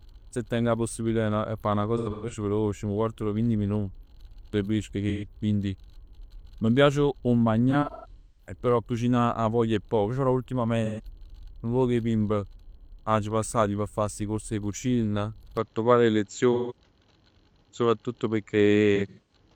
se tengo 'a possibilità 'e fa 'na cosa veloce veloce, nu quart d'ora, vint minut, preferisco chell. Quindi, m' piace 'o magnà e però 'a cucinà 'a voglia è poca, però ultimament nu poc 'e tiemp aggia passat p' fa sti corsi 'e cucina, aggia fatt nu par 'e lezion. Soprattutto pecchè